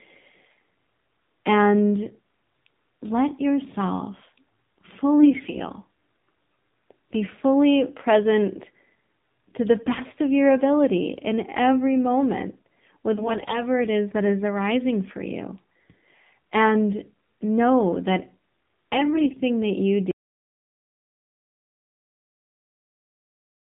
And let yourself fully feel, be fully present to the best of your ability in every moment with whatever it is that is arising for you. And know that everything that you do exchange.